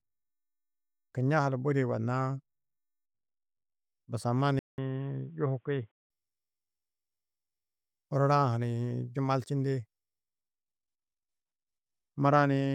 kiñahul budi yugonnãá, busamma ni yuhuki, orura-ã ha njumalčindi mura ni